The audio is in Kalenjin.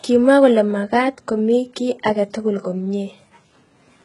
Kimwa kole makaat komii kii agetugul komyei